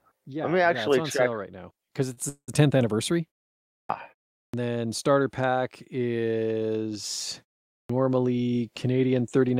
Yeah, let me actually yeah, it's on check. sale right now because it's the tenth anniversary. Ah, and then starter pack is normally Canadian thirty